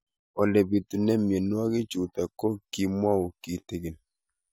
Ole pitune mionwek chutok ko kimwau kitig'�n